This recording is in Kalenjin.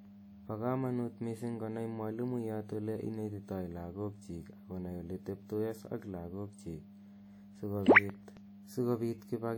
Pa kamanut missing' ko nai mwalimuyat ole inetitai lagokchik ak konai ole teptos ak lagokchik asikopit